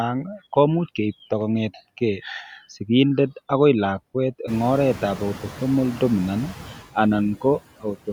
chang', komuch keipto kong'etke sigindet akoi lakwet eng' oretab autosomal dominant anan ko